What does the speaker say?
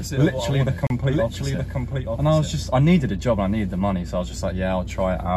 of what I wanted. Literally the complete opposite. And I was just, I needed a job and I needed the money. So I was just like, yeah, I'll try it